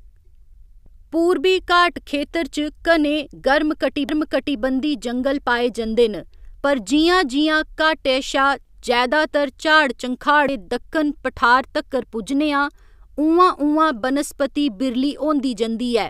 पूरबी घाट खेतर च घने गर्मकटिबंधी जंगल पाए जंदे न, पर जि'यां जि'यां घाटै शा जैदातर झाड़ झंखाड़ आह्‌‌‌ले दक्कन पठार तक्कर पुज्जने आं उ'आं उ'आं वनस्पति बिरली होंदी जंदी ऐ।